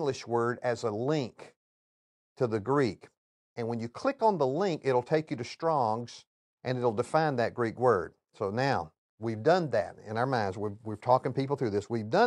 English word as a link to the Greek. And when you click on the link, it'll take you to Strong's and it'll define that Greek word. So now we've done that in our minds. we have we have talking people through this. We've done